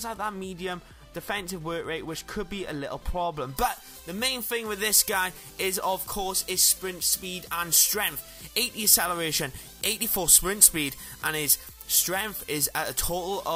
have that medium defensive work rate, which could be a little problem. But the main thing with this guy is, of course, his sprint speed and strength. 80 acceleration, 84 sprint speed, and his strength is at a total